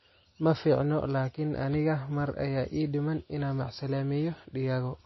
Maficno laakin aniga mar aya iidiman ina macasalameyo Diago.